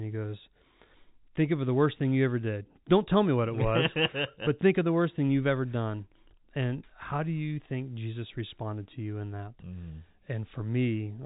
He goes, Think of the worst thing you ever did. Don't tell me what it was, but think of the worst thing you've ever done. And how do you think Jesus responded to you in that? Mm. And for me,